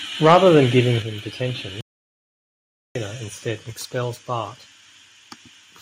Rather than giving him detention, Skinner instead expels Bart.